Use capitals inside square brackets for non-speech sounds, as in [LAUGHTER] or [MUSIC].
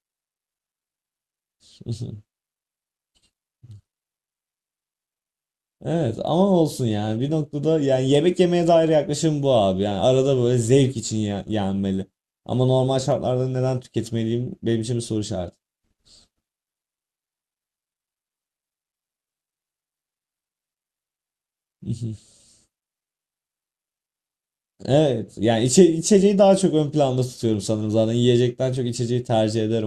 [LAUGHS] Evet ama olsun yani bir noktada yani yemek yemeye dair yaklaşım bu abi yani arada böyle zevk için ya- yenmeli. Ama normal şartlarda neden tüketmeliyim benim için bir soru işareti. [LAUGHS] Evet yani içe, içeceği daha çok ön planda tutuyorum sanırım zaten yiyecekten çok içeceği tercih ederim